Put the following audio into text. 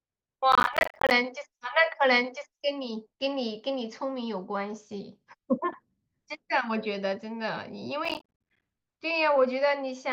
哇，那可能就是跟你、跟你、跟你聪明有关系。真的，我觉得真的，因为对呀，我觉得你想